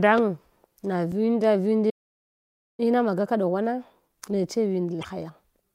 dadamang na vinda vindiya ina magaka ɗugwana neche